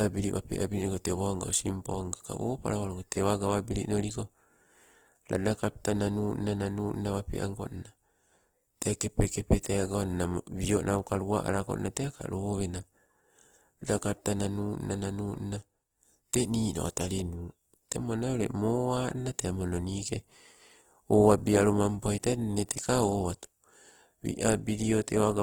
bili wape abilinoliko tewo nga osimpo nga teka wopalawalu, tewa gawabilinoliko ladakapeta nanunna wape ankonna, te kepe- kepe tego nna wio nauka luwa alako nna teko lowena lada kapta nanunna- nannuna te nino talinu. Temo ne mo anna te mono ni ke owabialumampo te nne teka owatu. Wiabilio tewa